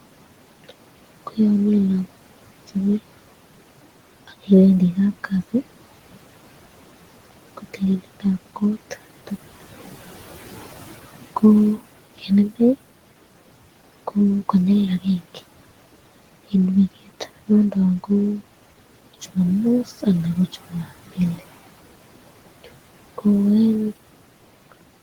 ko yan mi lagok sukul akebendi kabkasi ko tililindab kot tukul ko eng inei ko konyil akenge eng wikit nondon ko jumamis anan ko jumambili, ko eng